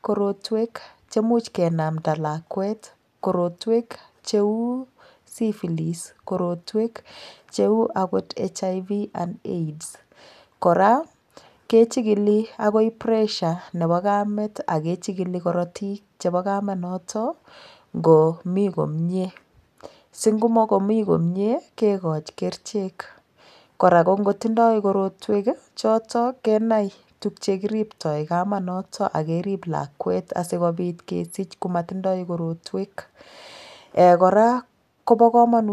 korotwek chemuch kenamda lakwet korotwek cheu syphilis korotwek cheu akot HIV and aids kora kechikili akoi pressure nebo Kamet akechikili korotik chebo kamanoto ngomi komye singomokomi komye kekoch kerichek kora kongotindoi korotwek choto kenai tukye kiriptoi kamanoto akerib lakwet asikobit kesich komatindoi korotwek kora kobo komonut